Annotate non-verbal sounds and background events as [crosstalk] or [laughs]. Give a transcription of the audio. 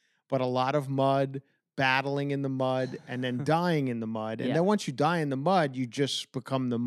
but a lot of mud, battling in the mud, and then [laughs] dying in the mud. And yeah. then once you die in the mud, you just become the